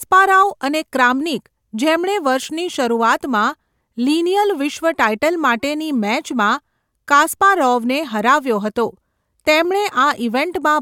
Kasparov અને Kramnik, જેમણે વર્ષની શરૂઆતમાં લિનિયલ વિશ્વ ટાઇટલ માટેની મેચમાં કાસ્પારોવને હરાવ્યો હતો, તેમણે આ ઇવેન્ટમાં